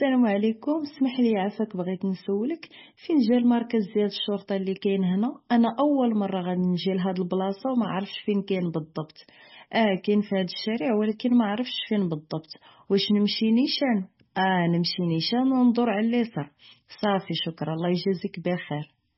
السلام عليكم سمحليا عافاك بغيت نسولك فين جا المركز ديال الشرطة اللي كاين هنا انا اول مرة غادي نجي لهاد البلاصة و معرفتش فين كاين بالضبط اه كاين فهاد الشارع و لكن معرفتش فين كاين بالضبط واش نمشي نيشان؟ اه نمشي نيشان و ندور علي اليسار صافي شكرا الله اجازك بخير